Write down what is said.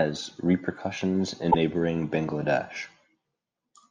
has repercussions in neighboring Bangladesh.